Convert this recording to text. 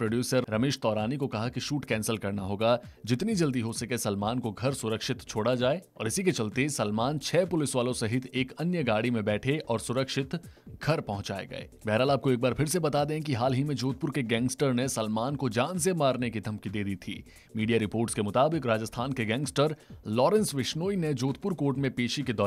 producer Ramesh Taurani को कहा कि शूट कैंसिल करना होगा जितनी जल्दी हो सके सलमान को घर सुरक्षित छोड़ा जाए और इसी के चलते सलमान छह पुलिस वालों सहित एक अन्य गाड़ी में बैठे और सुरक्षित घर पहुंचाए गए बहरहाल आपको एक बार फिर से बता दें कि हाल ही में जोधपुर के गैंगस्टर ने सलमान को जान से मारने की धमकी दे दी थी थी मीडिया रिपोर्ट्स के मुताबिक राजस्थान के गैंगस्टर लॉरेंस विश्नोई ने जोधपुर कोर्ट में पेशी के